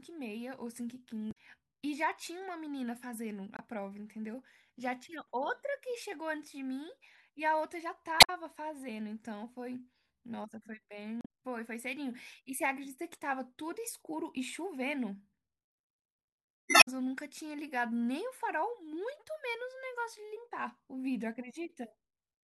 e meia ou 5 e quinze E já tinha uma menina fazendo a prova, entendeu? Já tinha outra que chegou antes de mim e a outra já tava fazendo. Então foi. Nossa, foi bem. Foi, foi cedinho. E você acredita que tava tudo escuro e chovendo? eu nunca tinha ligado nem o farol, muito menos o negócio de limpar o vidro, acredita?